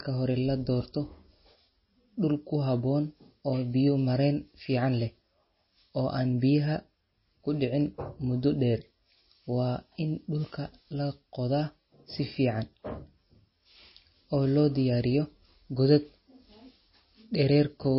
hore la doorto dhul ku habboon oo biyo-mareen fiican leh, oo aan biyaha ku dhicin muddo dheer. Waa in dhulka la qoda si fiican oo loo diyaariyo godad dhererkoodu